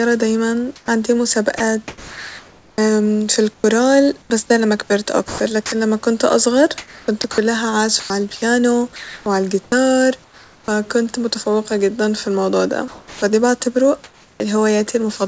دايما عندي مسابقات ف الكورال بس ده لما كبرت اكتر لكن لما كنت اصغر كنت كلها عزف ع البيانو و عالجيتار ف كنت متفوقة جدا ف الموضوع ده ، فده بعتبره هواياتي المفضلة